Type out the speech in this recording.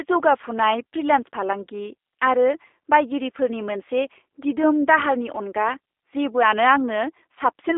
जौगाफुनाय freelance फालांगि आरो बायगिरिफोरनि मोनसे दिदोम दाहारनि अनगा जेबोआनो आंनो साबसिन